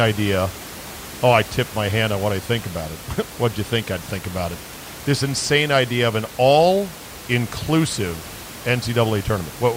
idea. Oh, I tipped my hand on what I think about it. What'd you think I'd think about it? This insane idea of an all inclusive NCAA tournament. What,